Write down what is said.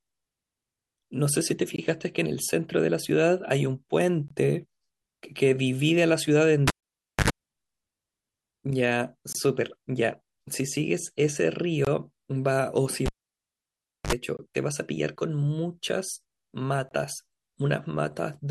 No sé si te fijaste que en el centro de la ciudad hay un puente que, que divide a la ciudad en Ya, súper, ya. Si sigues ese río, va, o si hecho, te vas a pillar con muchas matas, unas matas